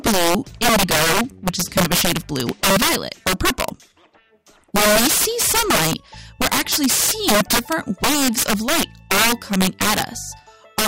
blue, indigo, which is kind of a shade of blue, and violet or purple. When we see sunlight, we're actually seeing different waves of light all coming at us. Our